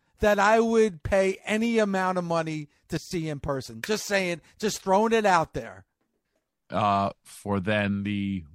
that I would pay any amount of money to see in person. Just saying, just throwing it out there. Uh, for then the